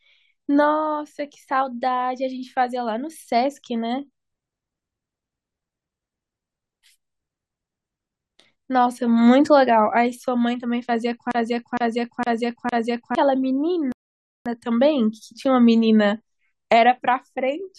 Nossa, que saudade a gente fazia lá no Sesc, né? Nossa, muito legal. Aí sua mãe também fazia com daquela menina também, que tinha uma menina, era pra frente?